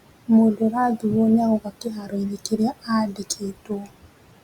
Mũndũ ũrathurwo nĩ agoka kĩhaaro-inĩ kĩrĩa aandĩkĩtwo.